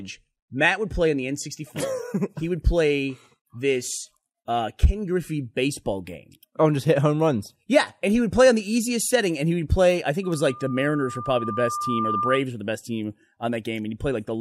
Matt would play on the N64. he would play this uh, Ken Griffey baseball game. Oh, and just hit home runs. Yeah, and he would play on the easiest setting, and he would play. I think it was like the Mariners were probably the best team, or the Braves were the best team on that game, and he played like the